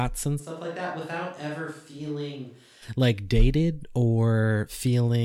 shots and stuff like that without ever feeling like dated or feeling